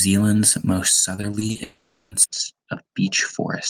Zealand's most southerly expanse of beech forest.